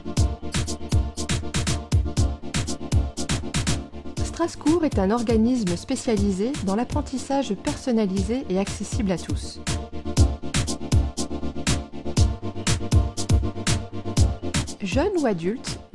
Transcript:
Strasbourg est un organisme spécialisé dans l'apprentissage personnalisé et accessible à tous. jeunes ou adultes,